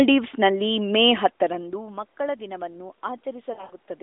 ಮಾಲ್ಡೀವ್ಸ್‌ನಲ್ಲಿ May ಹತ್ತರಂದು ಮಕ್ಕಳ ದಿನವನ್ನು ಆಚರಿಸಲಾಗುತ್ತದೆ.